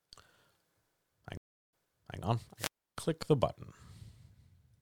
Hang on, click the button.